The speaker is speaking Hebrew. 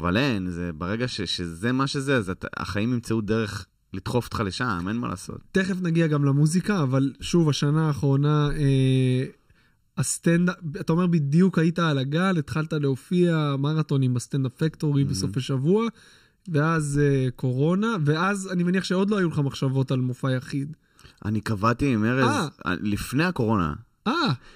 אבל אין, זה, ברגע ש, שזה מה שזה, אז אתה, החיים ימצאו דרך לדחוף אותך לשם, אין מה לעשות. תכף נגיע גם למוזיקה, אבל שוב, השנה האחרונה, אה, הסטנדאפ, אתה אומר בדיוק היית על הגל, התחלת להופיע מרתונים בסטנדאפ פקטורי mm-hmm. בסוף השבוע. ואז uh, קורונה, ואז אני מניח שעוד לא היו לך מחשבות על מופע יחיד. אני קבעתי עם ארז, אה. אה, לפני הקורונה. אה.